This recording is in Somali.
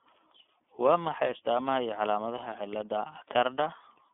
Waa maxay astaamaha iyo calaamadaha cillada Achardka?